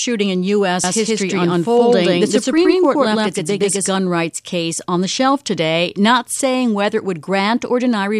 shooting in U.S. history unfolding, the Supreme Court left its biggest gun rights case on the shelf today, not saying whether it would grant or deny